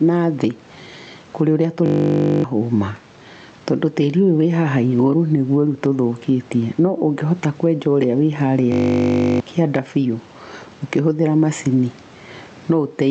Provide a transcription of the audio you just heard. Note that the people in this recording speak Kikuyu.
nathĩ, kũrĩ ũrĩa hũma. tondũ tĩri ũyũ wĩ haha igũrũ nĩguo rĩũ tũthũkĩtie. No ũngĩhota kwenja ũrĩa wĩ harĩa kĩanda biũ, ũkĩhũthĩra macini, no